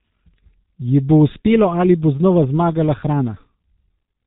Ji bo uspelo ali bo znova zmagala hrana?